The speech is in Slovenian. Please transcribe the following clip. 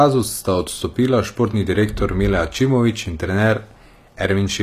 sta odstopila športni direktor Mile Ačimović in trener Ermin